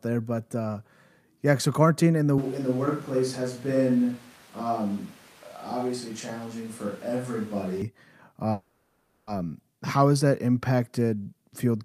there but uh, yeah so quarantine in the in the workplace has been um, obviously challenging for everybody um, how has that impacted fueled